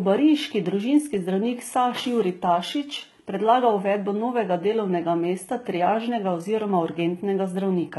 Kobariški družinski zdravnik Saš Jurij Tašič predlaga uvedbo novega delovnega mesta triažnega oziroma urgentnega zdravnika.